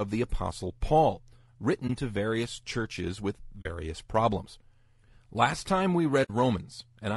the Apostle Paul, written to various churches with various problems. Last time we read Romans, and